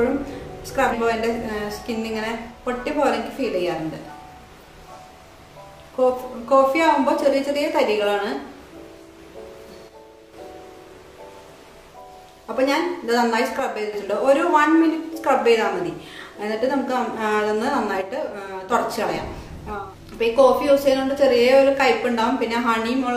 scrub കഴിയുമ്പോൾ എൻ്റെ skin ഇങ്ങനെ പൊട്ടി പോലെ എനിക്ക് ഫീൽ ചെയ്യാറുണ്ട് കോഫി കോഫി ആകുമ്പോൾ ചെറിയ ചെറിയ തരികളാണ് അപ്പോൾ ഞാൻ ഇത് നന്നായി സ്ക്രബ് ചെയ്തിട്ടുണ്ട് ഒരു വൺ മിനിറ്റ് സ്ക്രബ് ചെയ്താൽ മതി എന്നിട്ട് നമുക്ക് അതൊന്ന് നന്നായിട്ട് തുടച്ച് കളയാം അപ്പോൾ ഈ കോഫി യൂസ് ചെയ്യുന്നതുകൊണ്ട് ചെറിയ ഒരു കയ്പ് കയ്പുണ്ടാവും പിന്നെ ഹണിയും